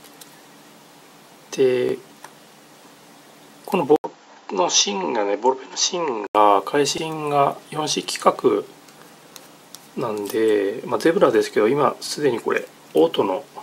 でこのボールの芯がねボールペンの芯が回芯が 4C 規格なんで、まあ、ゼブラですけど今すでにこれオートの